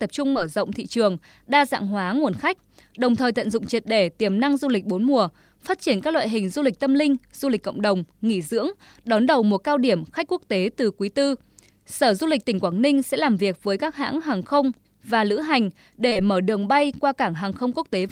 tập trung mở rộng thị trường, đa dạng hóa nguồn khách, đồng thời tận dụng triệt để tiềm năng du lịch bốn mùa, phát triển các loại hình du lịch tâm linh, du lịch cộng đồng, nghỉ dưỡng, đón đầu mùa cao điểm khách quốc tế từ quý tư. Sở Du lịch tỉnh Quảng Ninh sẽ làm việc với các hãng hàng không, và lữ hành để mở đường bay qua cảng hàng không quốc tế